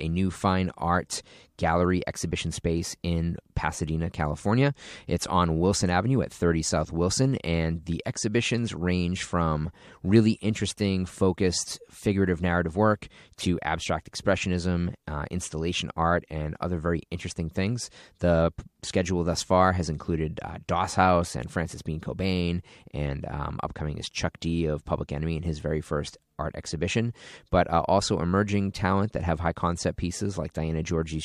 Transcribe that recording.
a new fine art gallery exhibition space in Pasadena, California. It's on Wilson Avenue at 30 South Wilson, and the exhibitions range from really interesting, focused, figurative narrative work to abstract expressionism, uh, installation art, and other very interesting things. The schedule thus far has included uh, Doss House and Francis Bean Cobain and um, upcoming is Chuck D of Public Enemy in his very first art exhibition, but uh, also emerging talent that have high concept pieces like Diana Georgie's